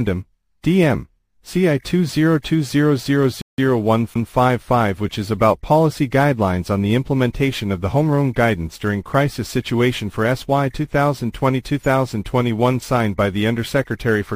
DM, CI 2020000155 which is about policy guidelines on the implementation of the homeroom guidance during crisis situation for SY 2020-2021 signed by the Undersecretary for